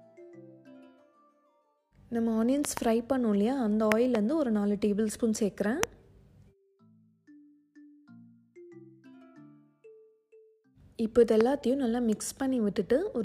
நம்ம onions fry பண்ணோம் இல்லையா அந்த ஆயிலேருந்து ஒரு நாலு டேபிள் ஸ்பூன் சேர்க்குறேன் இப்போ இது எல்லாத்தையும் நல்லா மிக்ஸ் பண்ணி விட்டுட்டு ஒரு